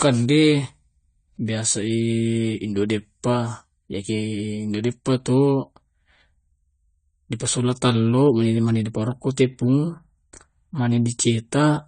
kande, biasa indo deppa, yake indo deppa to, dipasula tallo, mane di parokko tepung, mane di cetak,